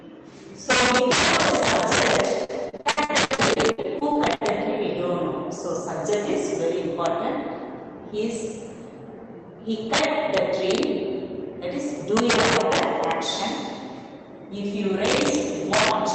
So without a subject, cut the tree. Who cut the tree? We don't know. So subject is very important. He's, he cut the tree. That is doer of the action. If you raise what,